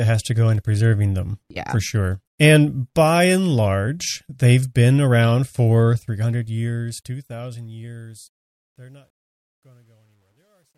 has to go into preserving them yeah for sure and by and large they've been around for 300 years 2000 years they're not going to go anywhere there are some